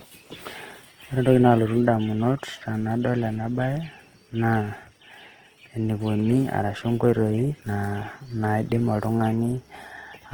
Ore endoki nalotu endamunot te nadol e nabaya naa eniponi arashu enkotoi naidim oltungani